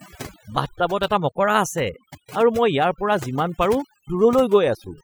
বাথটাবত এটা মকৰা আছে আৰু মই ইয়াৰ পৰা যিমান পাৰো দূৰলৈ গৈ আছোঁ।